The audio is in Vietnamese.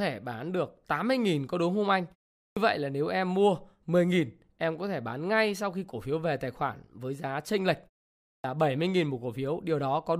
thể bán được 80.000 có đúng không anh? vậy là nếu em mua 10.000 em có thể bán ngay sau khi cổ phiếu về tài khoản với giá chênh lệch là 70.000 một cổ phiếu. Điều đó có